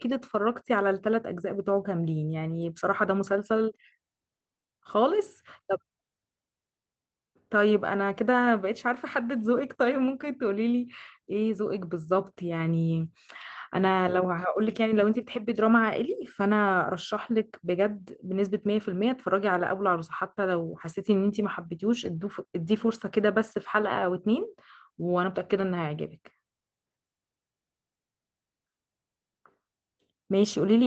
اتفرجتي على الثلاث اجزاء بتوعه كاملين يعني بصراحة ده مسلسل خالص طب طيب انا كده مبقتش عارفة احدد ذوقك طيب ممكن تقوليلي ايه ذوقك بالظبط يعني انا لو هقولك يعني لو انت بتحبي دراما عائلي فانا ارشح لك بجد بنسبة 100% اتفرجي على ابو العروسة حتى لو حسيتي ان انت ما حبيتيهوش ادوه- اديه فرصة كده بس في حلقة او اتنين وانا متأكدة ان هيعجبك ماشي قوليلي